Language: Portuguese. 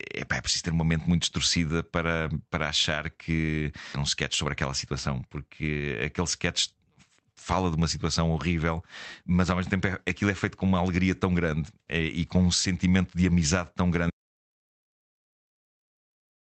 eh, epá, é preciso ter uma mente muito distorcida para, para achar que, um sketch sobre aquela situação, porque aquele sketch fala de uma situação horrível, mas ao mesmo tempo é, aquilo é feito com uma alegria tão grande é, e com um sentimento de amizade tão grande Lopes